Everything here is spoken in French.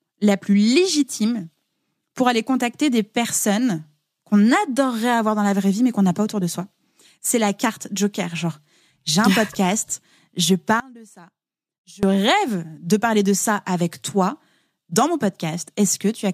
la plus légitime pour aller contacter des personnes qu'on adorerait avoir dans la vraie vie mais qu'on n'a pas autour de soi. C'est la carte joker, genre j'ai un podcast, je parle de ça, je rêve de parler de ça avec toi dans mon podcast. Est-ce que tu